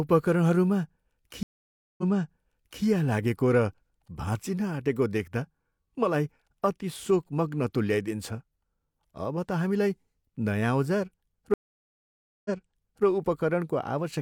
उपकरणहरूमा खिया लागेको र भाँचिन आँटेको देख्दा मलाई अति शोकमग्न तुल्याइदिन्छ। अब त हामीलाई नयाँ औजार र उपकरणको आवश्यकता